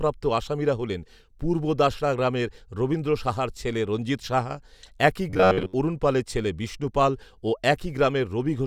আসামিরা হলেন, পূর্বদাশড়া গ্রামের রবীন্দ্র সাহার ছেলে রঞ্জিত সাহা, একই গ্রামের অরুণ পালের ছেলে বিষ্ণু পাল ও একই গ্রামের রবি